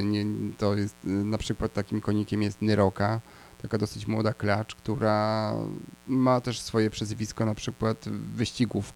Nie, to jest y, na przykład takim konikiem jest Nyroka, taka dosyć młoda klacz, która ma też swoje przezwisko, na przykład wyścigówka.